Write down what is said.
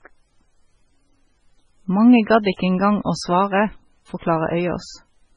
Mange gadd ikke engang å svare , forklarer Øyaas.